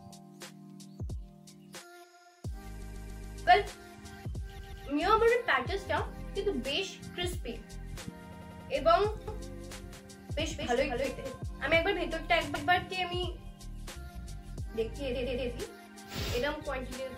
Well, Mio কিন্তু বেশ crispy এবং বেশ ভালোই খেতে আমি একবার ভেতরটা একবার কি আমি দেখিয়ে দিই এরকম কোয়ান্টিটিতে